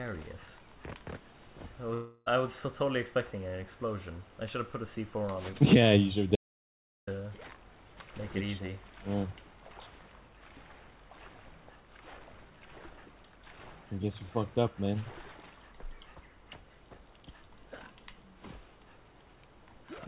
hilarious. I was, I was so totally expecting an explosion. I should have put a C4 on it. yeah, you should have to make it easy. Yeah. I guess you fucked up, man.